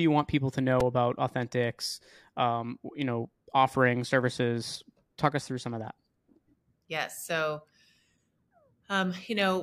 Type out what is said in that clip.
you want people to know about Authenticx? Um, you know, offering services. Talk us through some of that. Yes. Yeah, so um, you know